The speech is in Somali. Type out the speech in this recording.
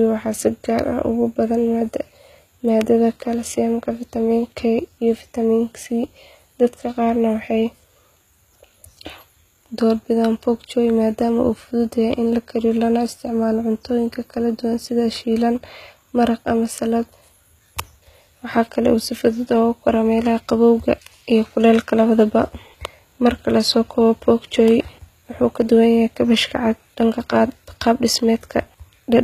waxaa si gaar ah ugu badan maadada kaalsiyam fiitamiin k iyo fiitamiin c dadka qaarna waxay doorbidaan pok choi maadaama uu fudud yahay in la kariyo lana isticmaalo cuntooyin kala duwan sida shiilan maraq ama saladh waxaa kale oo uu si fudud ugu koraa meelaha qabowga iyo kulaylka labadaba marka la soo koobo pok choi wuxuu ka duwan yahay kaabashka cad dhanka qaab dhismeedka